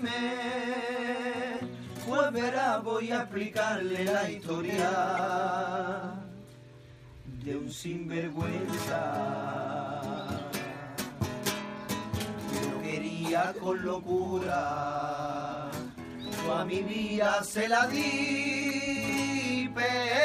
Pues verá, voy a explicarle la historia de un sinvergüenza. lo quería con locura a mi vida se la di.